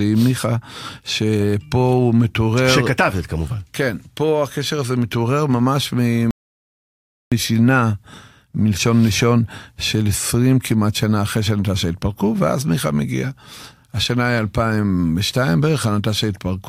עם מיכה, שפה הוא מתעורר... שכתב את כמובן. כן, פה הקשר הזה מתעורר ממש משינה מלשון לישון, של 20 כמעט שנה אחרי שנטשה התפרקו, ואז מיכה מגיע. השנה היא 2002 בערך, הנטשה התפרקו